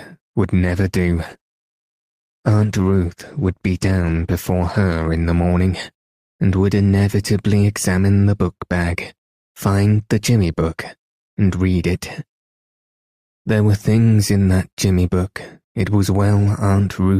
would never do. Aunt Ruth would be down before her in the morning and would inevitably examine the book bag, find the Jimmy book, and read it. There were things in that Jimmy book it was well Aunt Ruth